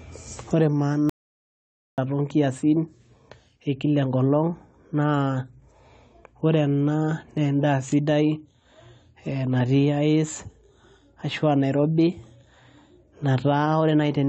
Ore maana tonkiasin ekilaenkolong naa ore ena naa endaa sidai e natii ice ashu a enairobi nataa ore nai